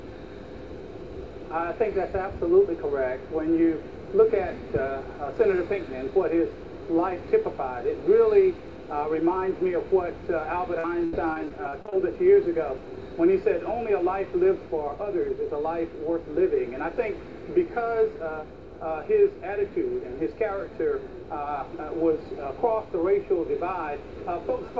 I think that's absolutely correct. When you look at uh, uh, Senator Pinckney, what his life typified, it really uh, reminds me of what uh, Albert Einstein uh, told us years ago when he said, only a life lived for others is a life worth living. And I think because uh, uh, his attitude and his character uh, uh was across uh, the racial divide, uh, folks